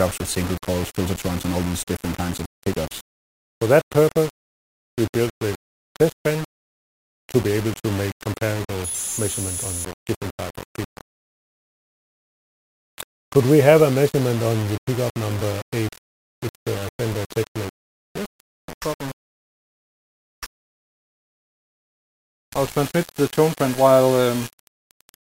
with single coils, Filter'Trons, and all these different kinds of pickups. For that purpose, we built this test bench to be able to make comparable measurement on the different type of pickups. Could we have a measurement on the pickup number 8? It's a Fender Tex-Mex. Yes, no problem. I'll transmit the tone print while um,